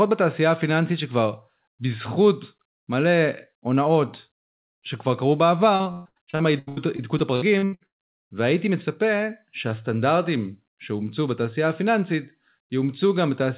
בתעשייה הפיננסית שכבר בזכות מלא הונאות שכבר קרו בעבר, שם הידקו את הפרגים, והייתי מצפה שהסטנדרטים שאומצו בתעשייה הפיננסית יאומצו גם בתעשיית